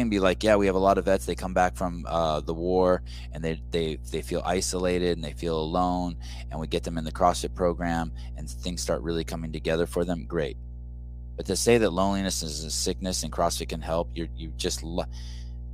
be like, yeah, we have a lot of vets. They come back from uh, the war and they they they feel isolated and they feel alone. And we get them in the CrossFit program and things start really coming together for them. Great, but to say that loneliness is a sickness and CrossFit can help, you're you just